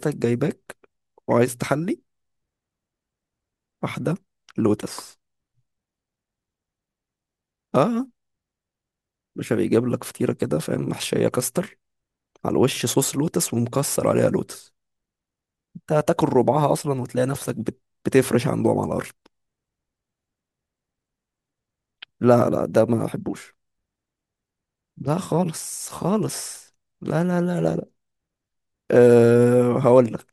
جايباك وعايز تحلي واحدة لوتس اه مش بيجيب لك فطيرة كده فاهم محشية كاستر على الوش صوص لوتس ومكسر عليها لوتس انت هتاكل ربعها اصلا وتلاقي نفسك بت... بتفرش عندهم على الارض لا لا ده ما احبوش لا خالص خالص لا لا لا لا لا أه هقول لك